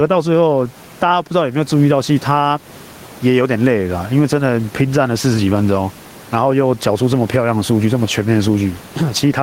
到最后，大家不知道有没有注意到，其实他也有点累了，因为真的拼战了四十几分钟，然后又缴出这么漂亮的数据，这么全面的数据，其实他